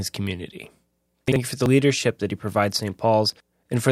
community. Thank you for the leadership that he provides St. Paul's and for